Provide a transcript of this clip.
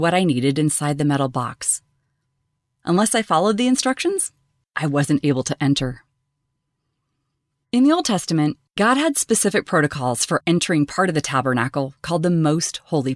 what I needed inside the metal box. Unless I followed the instructions, I wasn't able to enter. In the Old Testament, God had specific protocols for entering part of the tabernacle called the most holy